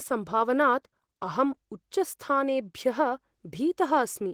सम्भावनात् अहम् उच्चस्थानेभ्यः भीतः अस्मि।